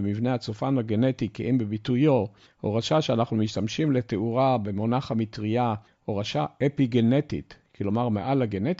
במבנה הצופן הגנטי כי אם בביטויו, הורשה שאנחנו משתמשים לתאורה במונח המטריה, הורשה אפיגנטית, כלומר מעל הגנטיקה,